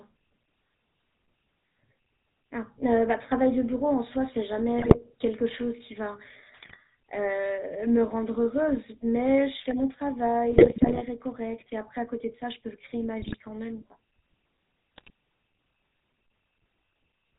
Ah, euh, bah, travail de bureau en soi, c'est jamais quelque chose qui va euh, me rendre heureuse, mais je fais mon travail, le salaire est correct, et après, à côté de ça, je peux créer ma vie quand même, quoi.